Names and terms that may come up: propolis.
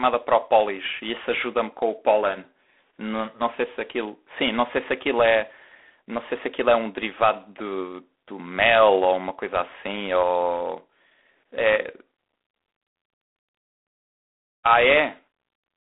chamada propolis e isso ajuda-me com o pólen. Não, não sei se aquilo. Sim, não sei se aquilo é. Não sei se aquilo é um derivado do, do mel ou uma coisa assim, ou. Ah, é?